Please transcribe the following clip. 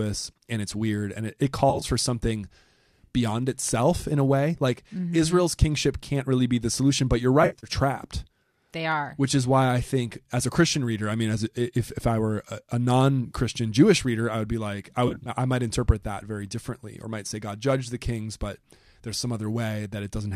and it's weird and it, it calls for something beyond itself in a way. Like mm-hmm. Israel's kingship can't really be the solution, but you're right, they're trapped. They are. Which is why I think, as a Christian reader, I mean, as a, if if I were a, a non-Christian Jewish reader, I would be like, I would, I might interpret that very differently, or might say God judged the kings, but there's some other way that it doesn't